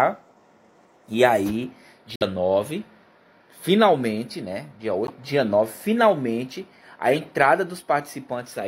tá? E aí, dia 9, finalmente, né? Dia 8, dia 9, finalmente a entrada dos participantes